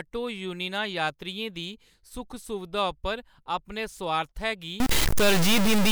auto यूनियनां यात्रियें दी सुख-सुवधा उप्पर अपने सुआर्थै गी तरजीह् दिंदियां